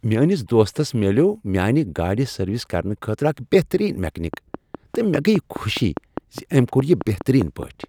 میٲنس دوستس ملیوٚو میانِہ گاڑِ سروس کرنہٕ خٲطرٕ اکھ بہتٔریٖن میکینک تہٕ مےٚ گٔیۍ خوشی ز أمۍ کوٚر یہ بہتٔریٖن پٲٹھۍ۔